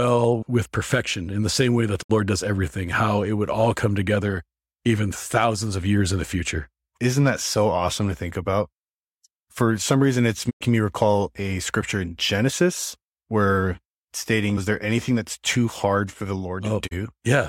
well with perfection, in the same way that Lord does everything, how it would all come together even thousands of years in the future. Isn't that so awesome to think about? For some reason, it's making me recall a scripture in Genesis where stating, "Was there anything that's too hard for the Lord to oh, do?" Yeah,